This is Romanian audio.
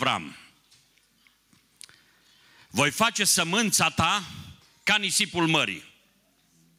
Avram. Voi face sămânța ta ca nisipul mării.